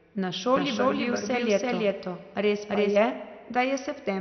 Na šoli vrvi vse leto, res pa je, da je september